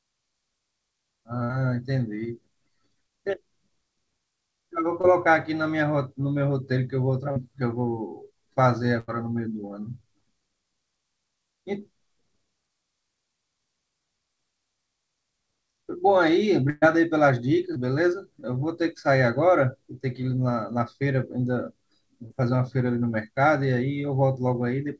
Ah, entendi. Eu vou colocar aqui na minha, ro- no meu roteiro que eu vou, tra- que eu vou fazer agora no meio do ano. E, bom aí, obrigado aí pelas dicas, beleza? Eu vou ter que sair agora, vou ter que ir na, na feira ainda Vou fazer uma feira ali no mercado e aí eu volto logo aí. Depois